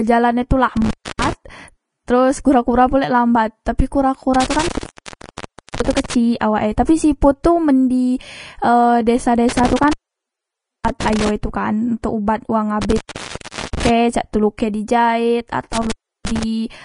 jalan e tu lambat teros kura kura pulek lambat tapi kura kura kecik awak e tapi siput tu men di e desa desa e tu kan untuk ubat wang luke cak tu luke dijaet atau di